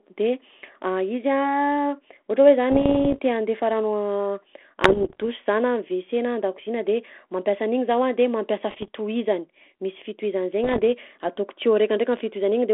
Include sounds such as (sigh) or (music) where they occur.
de (hesitation) izy a ohatra hoe zany te handefa rano (hesitation) am'douche za na am'WC na an-dakozigna de mampiasa an'igny zaho a de mampiasa fitohizany, misy fitohizany zaigny a de ataoko tuyau raika ndraika ny fitohizan'igny, de